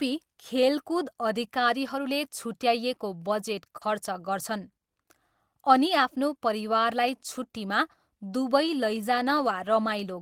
खेलकुद अधिकारीहरूले छुट्याइएको बजेट खर्च गर्छन् अनि आफ्नो परिवारलाई छुट्टीमा दुबई लैजान वा रमाइलो